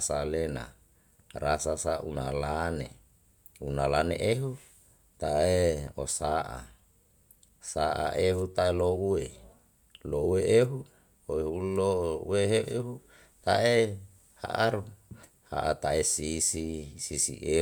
rasa lena rasa sa unalane unalane ehu ta'e o sa'a sa'a ehu tae lo'ue, lo'ue ehu weulo wehe ehu tae ha'aru ha'a tae sisi, sisi